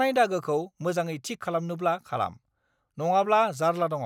दागोखौ मोजाङै थिक खालामनोब्ला खालाम, नङाब्ला जार्ला दङ!